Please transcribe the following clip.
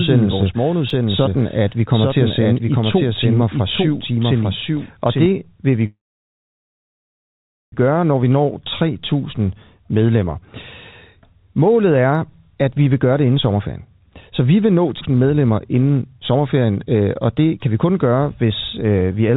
udvide vores morgenudsendelse, sådan at vi kommer til at sende i to timer fra 7 til 9. Og det vil vi gøre, når vi når 3.000 medlemmer. Målet er, at vi vil gøre det inden sommerferien. Så vi vil nå medlemmer inden sommerferien, øh, og det kan vi kun gøre, hvis øh, vi alle